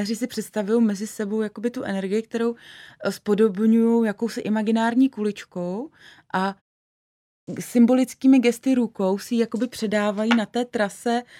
si představují mezi sebou jakoby tu energii, kterou eh, spodobňují jakousi imaginární kuličkou a symbolickými gesty rukou si jakoby předávají na té trase